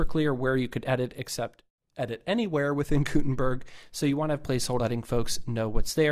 clear where you could edit except edit anywhere within Gutenberg, so you want to have placeholders letting folks know what's there